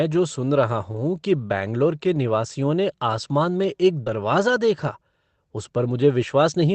जो सुन रहा हूँ कि बैंगलोर के निवासियों ने आसमान में एक दरवाजा देखा, उस पर मुझे विश्वास नहीं